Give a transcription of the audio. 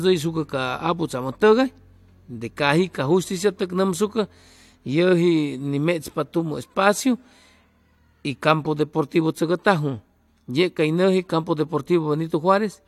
mʉdʉyshucʉ ca aputzamʉ tʉgay de caji ca justiciatug nʉmsucʉ yʉji ni mechpa tumʉ espaciu y campu deportivo chʉcʉtajwʉ yeg cay nʉji campo deportivo benito juarez